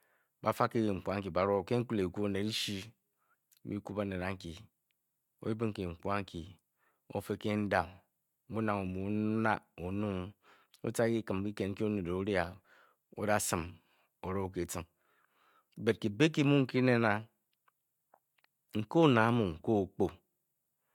ba-fā ke kiikpu ankyi to ba-roo, ke nkulikyiki onet dyishe mu kyiku banet ankyi o-yip ng kiimkpu ankji o-fe kiindam nkyi nang omu o-na oonung o-ca ke kyikum kyikit nkyi o net oon a. o-dasim o-roo ke ecing nke kyibi kyi-mu neen a ke onet amu o-kpu,